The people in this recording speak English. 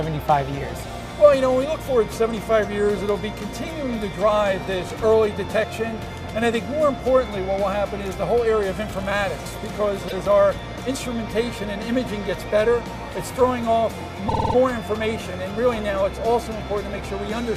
75 years? Well, you know, we look forward to 75 years, it'll be continuing to drive this early detection. And I think more importantly, what will happen is the whole area of informatics, because as our instrumentation and imaging gets better, it's throwing off more information. And really now it's also important to make sure we